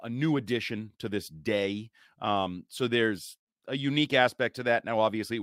a new addition to this day. Um, so there's a unique aspect to that. Now, obviously, it